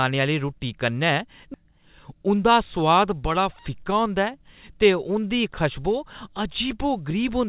जाने आह्‌ली रुट्टी कन्नै ऐ। उंʼदा सोआद बड़ा फिक्का होंदा ऐ ते उंʼदी खश्बो अजीबो-गरीब